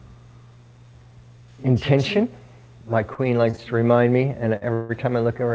Intention my queen likes to remind me, and every time I look at her,